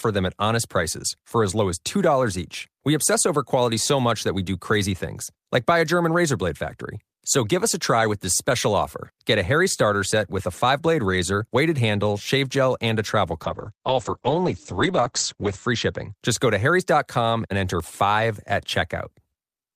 them at honest prices for as low as $2 each. We obsess over quality so much that we do crazy things, like buy a German razor blade factory. So give us a try with this special offer. Get a Harry starter set with a 5-blade razor, weighted handle, shave gel, and a travel cover, all for only 3 bucks with free shipping. Just go to harrys.com and enter 5 at checkout.